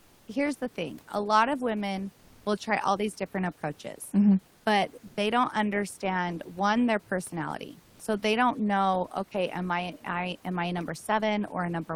here's the thing. A lot of women will try all these different approaches. Mm-hmm but they don't understand one their personality. So they don't know, okay, am I I am I a number 7 or a number